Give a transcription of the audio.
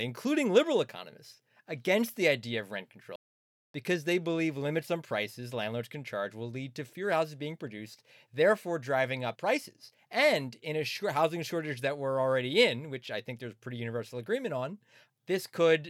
including liberal economists, against the idea of rent controls because they believe limits on prices landlords can charge will lead to fewer houses being produced, therefore driving up prices. And in a housing shortage that we're already in, which I think there's pretty universal agreement on, this could